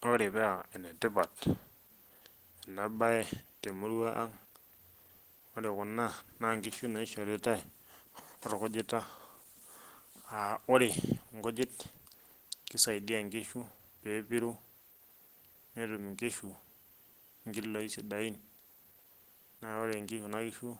ore paa ene tipat ena bae temurua ang, ore kuna naa nkishu naishoritae orkujita.aa ore nkujit kisaidia nkishu, pee epiru netum nkishu nkiloi sidain. naa ore sii kuna kishu